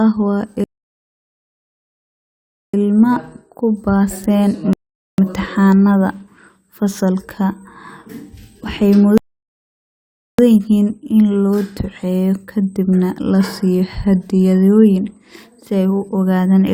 aah waa ilma u baseen imtihanadha fasalka waxay mudinhiin in loo duceyo kadib na lasiyo hadiyaadoyin sida u ogadan